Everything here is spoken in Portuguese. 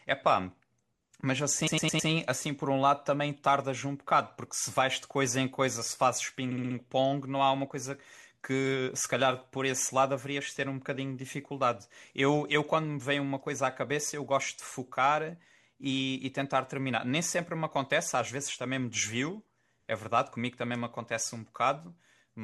Epá, Mas assim, assim por um lado também tardas um bocado, porque se vais de coisa em coisa, se fazes ping-pong, não há uma coisa que se calhar por esse lado haverias de ter um bocadinho de dificuldade. Eu, eu quando me vem uma coisa à cabeça, eu gosto de focar e, e tentar terminar. Nem sempre me acontece, às vezes também me desvio, é verdade, comigo também me acontece um bocado,